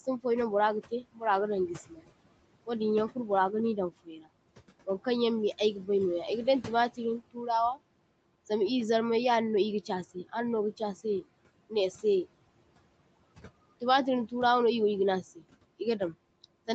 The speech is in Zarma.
gisima foi no bara ga te bara gadaŋ gisima wadinyaŋ kulu bara gini dan foi ra, wankaŋ yaŋ me aiga bai noya. Igadaŋ tamatirin turawa zam ir zarmai yadinno irga chi ase anno ga chi ase ne se, timatirin turawa no iwo igaŋe ase iga daŋ,